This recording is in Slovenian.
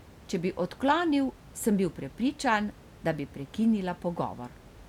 Če bi odklonil, sem bil prepričan, da bi prekinila pogovor.